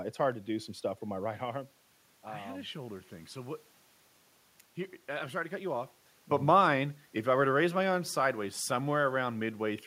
it's hard to do some stuff with my right arm. Um, I had a um, shoulder thing. So what? Here, uh, I'm sorry to cut you off, but mm-hmm. mine, if I were to raise my arm sideways, somewhere around midway